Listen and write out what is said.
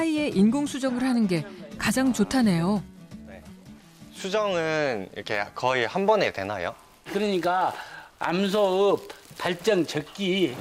사이에 인공 수정을 하는 게 가장 좋다네요. 네. 수정은 이렇게 거의 한 번에 되나요? 그러니까 암소읍 발정 적기 그